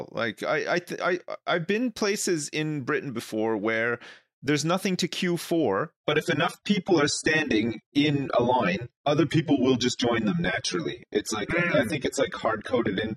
Like I, I, th- I, I've been places in Britain before where there's nothing to queue for, but if enough people are standing in a line, other people will just join them naturally. It's like mm. I, I hmm. think it's like hard coded into